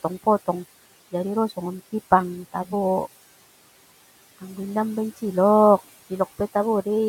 potong potong, jadi ro songon kipang tabo. Anggo inda mambaen cilok, cilok pe tabo dei